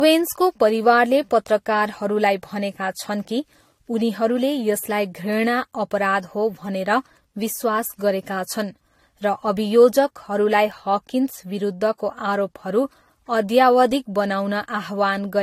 ओवेन्सको परिवारले पत्रकारहरूलाई भनेका छन् कि उनीहरूले यसलाई घृणा अपराध हो भनेर विश्वास गरेका छन् र अभियोजकहरूलाई हकिन्स विरुद्धको आरोपहरू अद्यावधिक बनाउन आह्वान